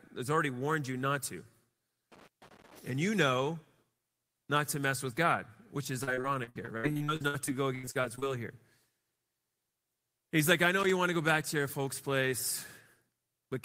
has already warned you not to. And you know not to mess with God, which is ironic here, right? He knows not to go against God's will here. He's like, I know you want to go back to your folks' place, but